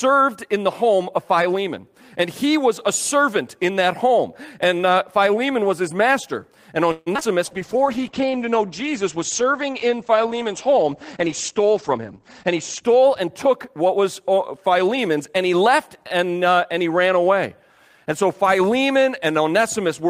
served in the home of Philemon, and he was a servant in that home. And uh, Philemon was his master. And Onesimus, before he came to know Jesus, was serving in Philemon's home, and he stole from him. And he stole and took what was uh, Philemon Philemon's, and he left and, uh, and he ran away. And so Philemon and Onesimus were